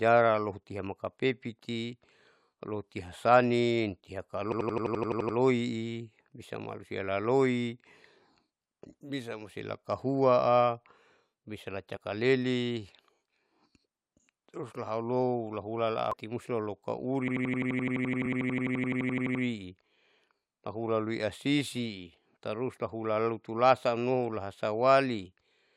kanjara muka pepiti lotihasanin tia paloi i siam alusia laloi bisa musila kahua a, bisa la cakalele terus lahaulo lahula lahula adati musti lokahuri lahula loiasisi tarus lahula lutulasan moo lahasa wali